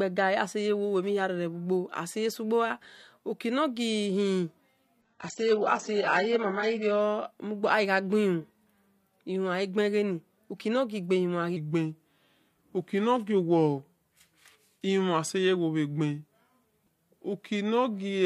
igha le ai seye si igbo wa ukino ghi ijle aghi gha gbi-ilumhun uni noghi-igbe ilumhun egben uki no ghi owolo ilumhun ese ye wo gben uki no